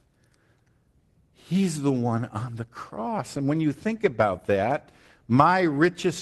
He's the one on the cross. And when you think about that, my richest